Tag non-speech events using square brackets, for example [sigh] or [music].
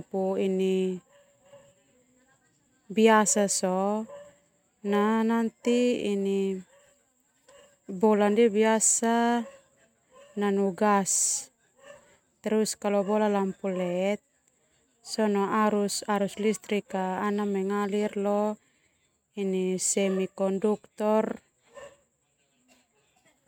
lampu biasa sona nanti ini bola [unintelligible] nanu gas. Terus kalo bola lampu LED sona arus arus listrik ana mengalir lo in semikonduktor.